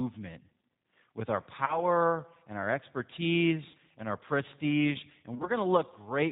movement with our power and our expertise and our prestige, and we're going to look great